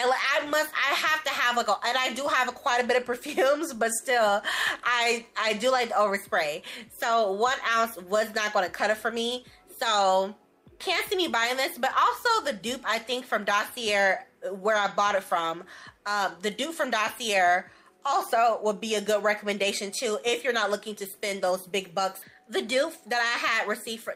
And like, I must, I have to have like a, and I do have a, quite a bit of perfumes, but still, I, I do like the overspray. So one ounce was not going to cut it for me. So can't see me buying this, but also the dupe, I think from Dossier where I bought it from. Um, the dude from Dossier also would be a good recommendation too if you're not looking to spend those big bucks. The dupe that I had received, from,